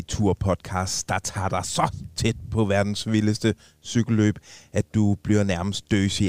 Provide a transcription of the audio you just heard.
turpodcast, der tager dig så tæt på verdens vildeste cykelløb, at du bliver nærmest døsig